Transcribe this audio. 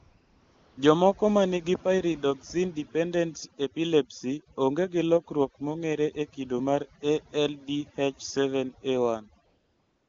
Jomoko manigi pyridoxine dependent epilepsy onge gi lokruok mong'ere e kido mar ALDH7A1